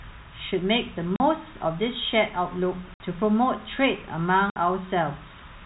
should make the most of this shared outlook to promote trade among ourselves